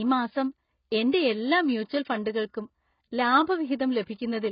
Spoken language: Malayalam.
മാസം എന്‍റെ എല്ലാ മ്യൂച്വൽ ഫണ്ടുകൾക്കും ലാഭവിഹിതം ലഭിക്കുന്നതിൽ